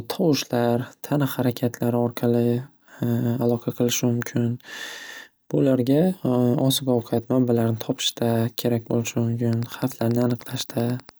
tovushlar tana harakatlari orqali aloqa qilishi mumkin. Bularga oziq ovqat manbalarini topishda kerak bo‘lishi mumkin xavflarni aniqlashda.